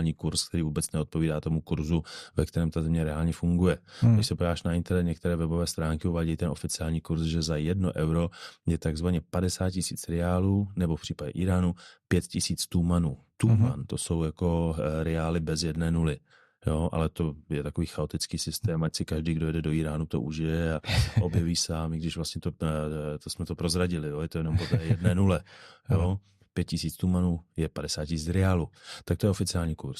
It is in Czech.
kurz, který vůbec neodpovídá tomu kurzu, ve kterém ta země reálně funguje. Hmm. Když se podíváš na internet, některé webové stránky uvádí ten oficiální kurz, že za jedno euro je takzvaně 50 tisíc reálů, nebo v případě Iránu 5 tisíc tumanů. Mhm. Tuman, hmm. to jsou jako eh, reály bez jedné nuly. Jo, ale to je takový chaotický systém, ať si každý, kdo jede do Iránu, to užije a objeví sám, i když vlastně to, eh, eh, to jsme to prozradili, jo, je to jenom po té jedné nule. Jo. Pět tisíc tumanů je 50 tisíc reálu. Tak to je oficiální kurz.